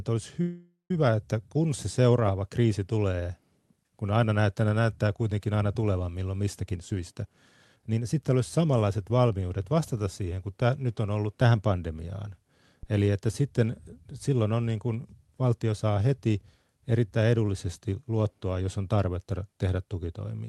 että olisi hyvä, että kun se seuraava kriisi tulee, kun aina näyttää, näyttää kuitenkin aina tulevan milloin mistäkin syistä – niin sitten olisi samanlaiset valmiudet vastata siihen, kun tämä nyt on ollut tähän pandemiaan. Eli että sitten silloin on niin kuin valtio saa heti erittäin edullisesti luottoa, jos on tarvetta tehdä tukitoimia.